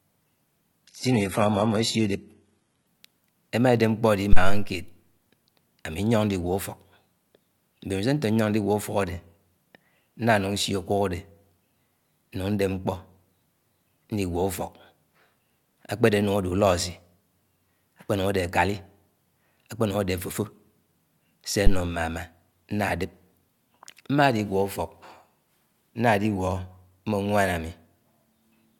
Sinúng ifọn amọ enung esio édop, em̃a edép mkpó adé imãa àkãng-kéed, ami nyong nliguo ùfúa. Mbẽmíso nte nyong nligho ùfọk ade nánúng ñsio, àkúk adé nñung ndẽp mkpọ nniguọ ùfọk, àkpédé anúngadé ùlọásii, akpenúngadé àkálí, akpenúngadé fófó se ánáng mmsámá nnádép. Mma-liguo ùfọk, nnáliguo mmo nwáán ami,